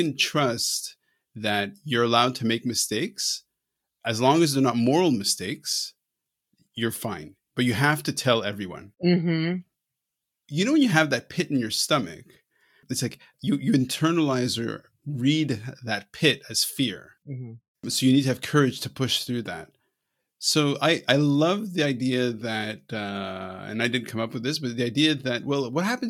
can trust that you're allowed to make mistakes, as long as they're not moral mistakes, you're fine. But you have to tell everyone. Mm-hmm. You know, when you have that pit in your stomach, it's like you, you internalize or read that pit as fear. Mm-hmm. So you need to have courage to push through that. So I, I love the idea that, uh, and I didn't come up with this, but the idea that well, what happens